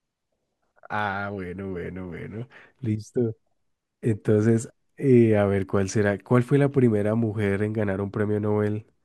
Ah, bueno, bueno, bueno, listo. Entonces, eh, a ver, ¿cuál será? ¿Cuál fue la primera mujer en ganar un premio Nobel